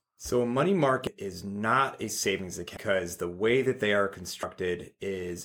So, a money market is not a savings account because the way that they are constructed is